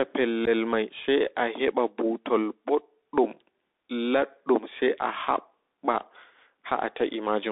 tivi mada do neɓa ɓanda nonno ta adinga jodugo ɓo ha wala yiite toɓo ajodi ha wala yiite sosai yandego adinga jodugo